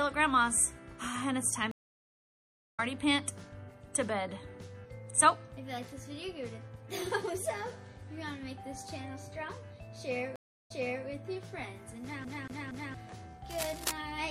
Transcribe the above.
at Grandma's. And it's time smarty pant to bed. So. If you like this video, give it a thumbs up. If you want to make this channel strong, share it with your friends. And now, good night,